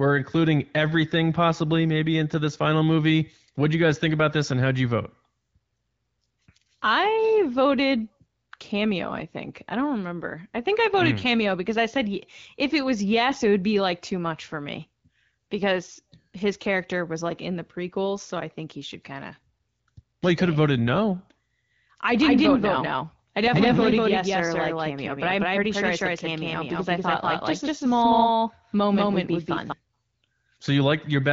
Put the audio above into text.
we're including everything possibly maybe into this final movie. What do you guys think about this and how'd you vote? I voted cameo, I think. I don't remember. I think I voted mm. cameo because I said if it was yes, it would be like too much for me because his character was like in the prequels, so I think he should kind of. Well, you could have voted no. I didn't vote no. I definitely mm. voted yes or like cameo, but I'm pretty sure I said cameo because I thought like just a small moment would be fun. So you like your